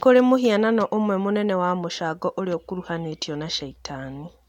kũrĩ mũhianano ũmwe mũnene wa mũcango ũrĩa ukuruhanatio na caitani